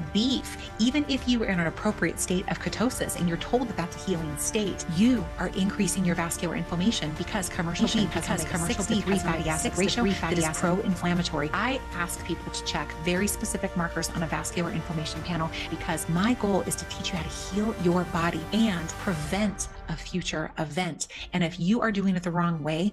beef, even if you are in an appropriate state of ketosis and you're told that that's a healing state, you are increasing your vascular inflammation because commercial beef has an omega 6 to 3 fatty acid ratio that is pro inflammatory. I ask people to check very specific markers on a vascular inflammation panel because my goal is to teach you how to heal your body and prevent a future event. And if you are doing it the wrong way,